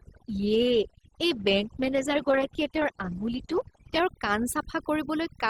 ইয়ে, এই বেংক মেনেজাৰগৰাকীয়ে তেওঁৰ আঙুলিটো তেওঁৰ কাণ চাফা কৰিবলৈ